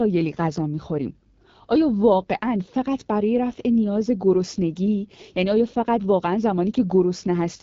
دلایلی غذا میخوریم آیا واقعا فقط برای رفع نیاز گرسنگی یعنی آیا فقط واقعا زمانی که گرسنه هستیم